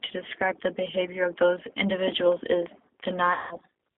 to describe the behavior of those individuals is 'denial'.